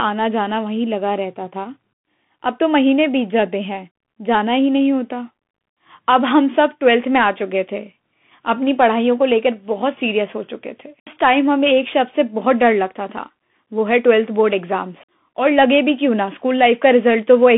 आना जाना वहीं लगा रहता था अब तो महीने बीत जाते हैं जाना ही नहीं होता अब हम सब ट्वेल्थ में आ चुके थे अपनी पढ़ाइयों को लेकर बहुत सीरियस हो चुके थे उस टाइम हमें एक शब्द से बहुत डर लगता था वो है ट्वेल्थ बोर्ड एग्ज़ाम्स और लगे भी क्यों ना स्कूल लाइफ का रिजल्ट तो वो